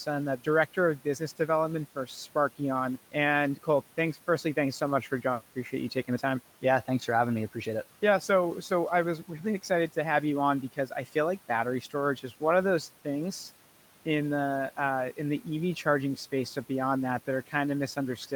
the Director of Business Development for Sparkion. And Cole, thanks. Firstly, thanks so much for joining. Appreciate you taking the time. Yeah, thanks for having me. Appreciate it. Yeah. So, so I was really excited to have you on because I feel like battery storage is one of those things in the uh, in the EV charging space, but beyond that, that are kind of misunderstood.